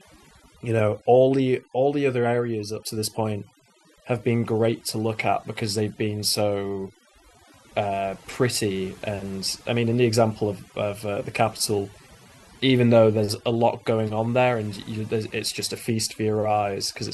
you know, all the all the other areas up to this point have been great to look at because they've been so uh, pretty. And I mean, in the example of of uh, the capital, even though there's a lot going on there, and you, there's, it's just a feast for your eyes because it's